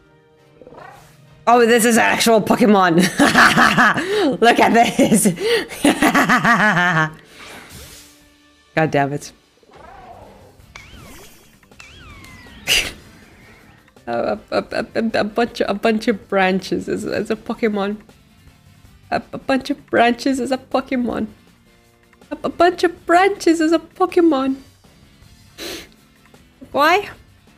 Oh, this is an actual Pokemon. Look at this. God damn it. a, a, a, a, bunch of, a bunch of branches is a Pokemon. A, a bunch of branches is a Pokemon. A, a bunch of branches is a Pokemon. Why?